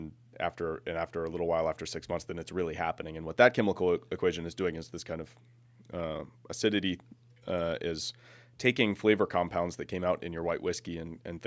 after and after a little while after six months then it's really happening and what that chemical equation is doing is this kind of uh, acidity uh, is taking flavor compounds that came out in your white whiskey and, and